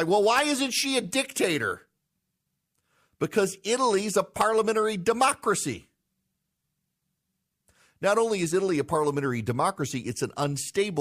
well, why isn't she a dictator? Because Italy's a parliamentary democracy. Not only is Italy a parliamentary democracy, it's an unstable